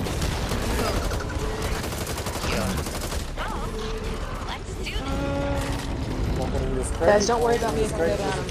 Guys, don't worry about me if I go down. I'm just